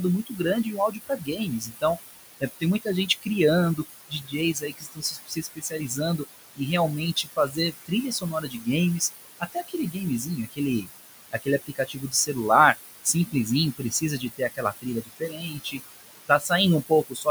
muito grande de um áudio para games. Então, é, tem muita gente criando, DJs aí que estão se, se especializando em realmente fazer trilha sonora de games. Até aquele gamezinho, aquele, aquele aplicativo de celular simplesinho, precisa de ter aquela trilha diferente tá saindo um pouco só